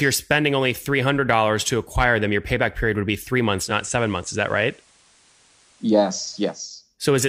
you're spending only $300 to acquire them, your payback period would be three months, not seven months. Is that right? Yes, yes. So is